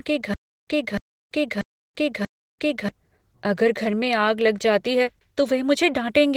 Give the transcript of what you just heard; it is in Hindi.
उनके घर अगर घर में आग लग जाती है तो वे मुझे डांटेंगे।